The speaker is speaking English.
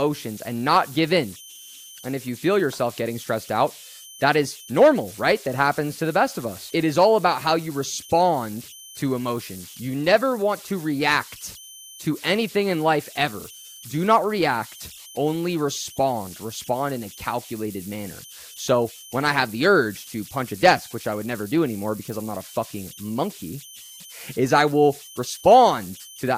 emotions and not give in. And if you feel yourself getting stressed out, that is normal, right? That happens to the best of us. It is all about how you respond to emotions. You never want to react to anything in life ever. Do not react, only respond. Respond in a calculated manner. So when I have the urge to punch a desk, which I would never do anymore because I'm not a fucking monkey, is I will respond to that